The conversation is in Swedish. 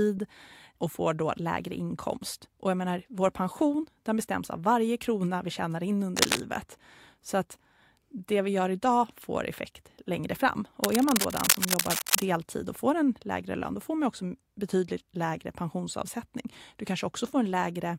och får då lägre inkomst. Och jag menar, vår pension den bestäms av varje krona vi tjänar in under livet. Så att det vi gör idag får effekt längre fram. Och är man då den som jobbar deltid och får en lägre lön, då får man också betydligt lägre pensionsavsättning. Du kanske också får en lägre